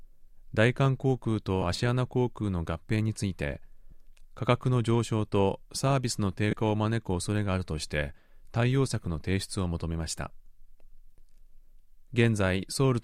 大韓航空とアシアナ航空の合併について、価格の上昇とサービスの低下を招く恐れがあるとして、対応策の提出を求めました。現在、ソウル